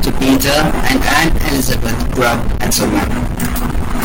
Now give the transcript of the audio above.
to Peter and Ann Elizabeth Grubb Heintzelman.